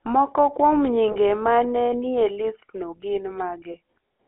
Moko kuom nyinge ma ne nie listno gin mage?